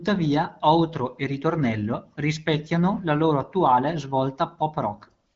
Tuttavia outro e ritornello rispecchiano la loro attuale svolta pop rock.